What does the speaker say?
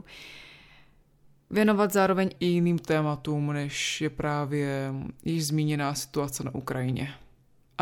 věnovat zároveň i jiným tématům, než je právě již zmíněná situace na Ukrajině. A